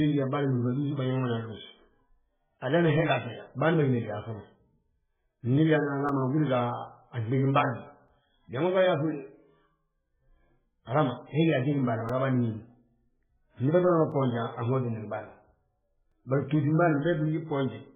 wee gí yaa bâan ma bindúbadus biñaŋ ma anan luus. Alami he ga atéda, bâan bâ gina biyaaŧi ma. Ndi biyaana alama gudi ga a fnɓigim bâan ma, biãŋ bà yaaŧu de, alama he gige atédin bâan agabân ñin; Ndi bâtoona mo gboonje, anwotindi ngi bâan, bari btooti bâan beebi ngi bboonje,